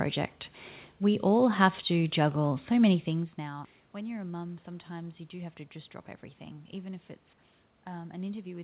project. We all have to juggle so many things now. When you're a mum, sometimes you do have to just drop everything, even if it's um, an interview with